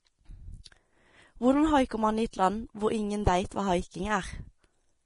Hvordan haiker man i et land hvor ingen veit hva haiking er?